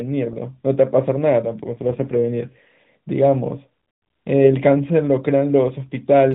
prevenirlo. No te va a pasar nada tampoco, se lo vas a prevenir. Digamos, el cáncer lo crean los hospitales